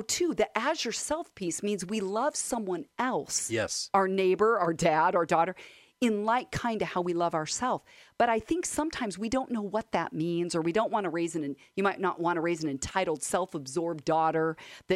too the as yourself piece means we love someone else. Yes. Our neighbor, our dad, our daughter in like kind of how we love ourselves. But I think sometimes we don't know what that means, or we don't want to raise an, you might not want to raise an entitled, self absorbed daughter that